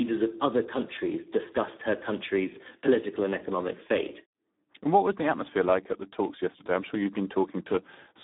leaders of other countries discussed her country's political and economic fate. And what was the atmosphere like at the talks yesterday? I'm sure you've been talking to